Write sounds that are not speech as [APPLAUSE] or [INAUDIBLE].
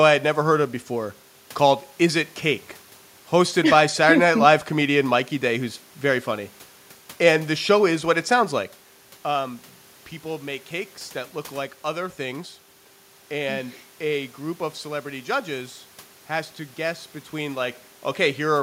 I had never heard of before called "Is It Cake," hosted by Saturday Night [LAUGHS] Live comedian Mikey Day, who's very funny. And the show is what it sounds like um, people make cakes that look like other things, and a group of celebrity judges has to guess between like, okay, here are